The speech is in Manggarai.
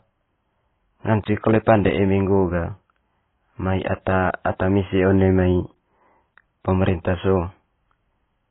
ngance kole pande eme nggo ga mai ata ata mese one mai pemerenta so,